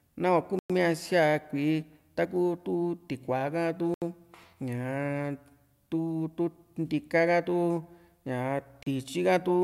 nahua kumíaa síá kui´i taku tu tikù´a ka tu ñaa tu tu ntíka ha tu ñaa tityi ha tu